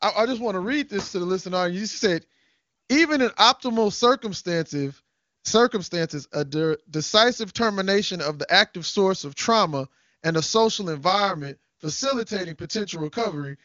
I, I just want to read this to the listener. You said, even in optimal circumstances, circumstances, a de- decisive termination of the active source of trauma, and a social environment facilitating potential recovery,